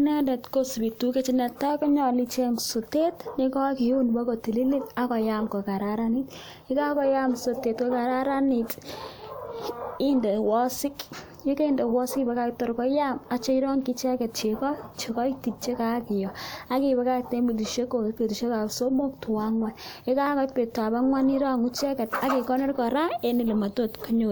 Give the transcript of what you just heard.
inendet kosubi tukuk chechang, netai konyalu icheng sotet nekakiun bakotili akoyam kokararanit, yekakoyam sotet kokararanitu, inde wasik ,yekainde wasik ibakakte koyam yeitya irongyi icheket cheko, chekaitit chekakiyo, akibakakte betushek somok, to angwan yekakoit betutab angwan irongu icheket akirongu kora eng elematot